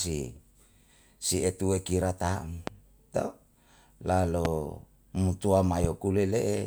si, si etue kiratahan lalu mutua maiyokule le'e